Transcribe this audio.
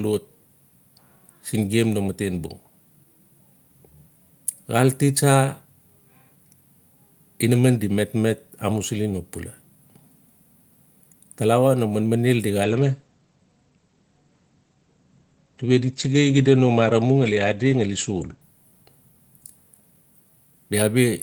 luot. siin gem no matenbung.'Xaal ti tsa inaman di metmet amusili pula. Talawa no manmanel di xalame di we di tsigai xida no mara mu ngali adi ngali sol. Biabi